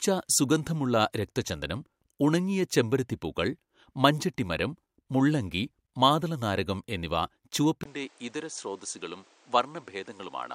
സുഗന്ധമുള്ള രക്തചന്ദനം, ഉണങ്ങിയ ചെമ്പരത്തിപ്പൂക്കൾ, മഞ്ചെട്ടിമരം, മുള്ളങ്കി, മാതളനാരകം എന്നിവ ചുവപ്പിൻ്റെ ഇതരസ്രോതസ്സുകളും വർണഭേദങ്ങളുമാണ്.